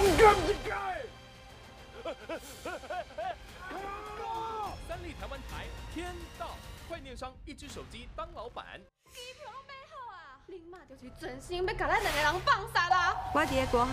敢一届？三立台湾台，天道，快念商，一只手机当老板。恁妈就是存心要把咱两个人放杀了！我伫国